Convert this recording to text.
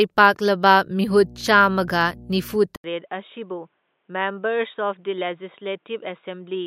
ꯄꯥꯛꯂꯕ ꯃꯤꯍꯨꯠ ꯆꯥꯝꯃꯒ ꯅꯤꯐꯨ ꯇꯔꯦꯠ ꯑꯁꯤꯕꯨ members of the legislative assembly